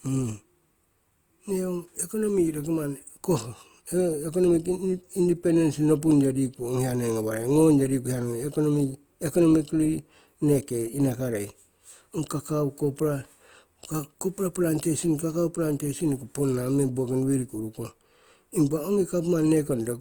Nee ong economy roki manni koh, nee ong economic indepandence nompungyo riku ong hia noi gnawahrie ngongyo riku hia ngawarei ho economically neke inakarie cacao copra, copra plantation cacao plantation ponna meng bougainvillki urukong impah ongii gavmani nekong roki